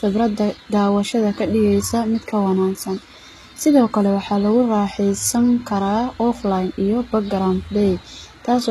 oo lagu soo bandige